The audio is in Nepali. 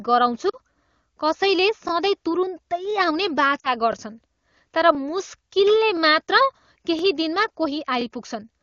गराउँछु, कसैले सधैँ तुरुन्तै आउने वाचा गर्छन्। तर मुस्किलले मात्र केही दिनमा कोही आइपुग्छन्।